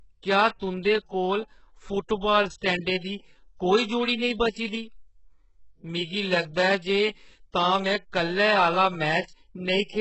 क्या तुंʼदे कोल फुटबाल स्टडें दी कोई जोड़ी नेईं बची दी ? मिगी लगदा ऐ जे तां में कल्लै आह्‌ला मैच नेईं